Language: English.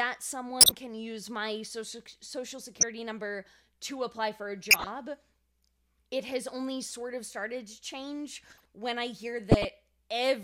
that someone can use my social, social security number to apply for a job. It has only sort of started to change when I hear that